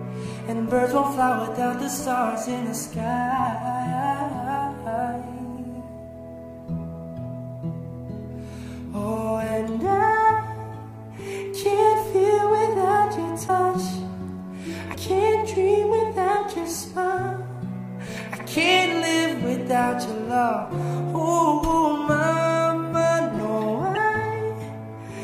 and birds won't fly without the stars in the sky. Oh, and I can't feel without your touch. I can't dream without your smile. I can't live without your love. Oh.